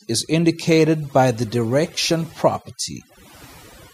is indicated by the direction property.